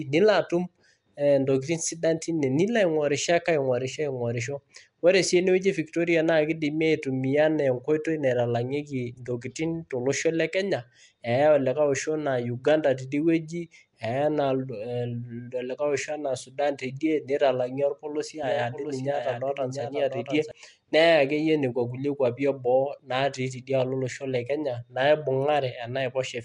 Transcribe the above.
nilo atum intokiting sidan tin, nilo aing'orisho ake aing'orisho. Ore sii enewueji e Victoria naa kidimi aitumia enaa enkoitoi naitalang'ieki intokiting tolosho le Kenya eyae olikae osho enaa Uganda tidiwueji, eye enaa olikae osho enaa Sudan tidie, nitalang'i orpolosie aaya ade ninye ata noo Tanzania tidie, neyae akeyie nekwa kulie kwapi e boo natii tidialo olosho le Kenya naibung'are ena aiposha e